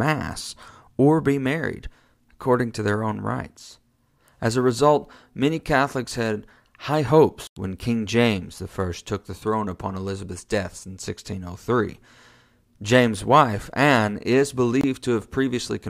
Mass or be married, according to their own rites. As a result, many Catholics had high hopes when King James I took the throne upon Elizabeth's death in 1603. James' wife, Anne, is believed to have previously